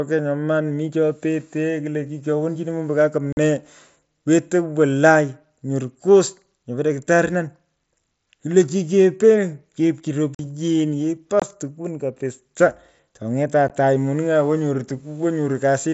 kikung’arok kei pich chong cho ny’orokoi kei nyoman; mi cho petei kulo chi chowonicho mombo ka kumnee wetei wolai nyoro course nyopo daktarnan. Kulo chi kepee. kepchi ropien. kiposs tokwan kapisaa. Tong’eta otai monung’ai. wo nyoru tuku. wo nyoru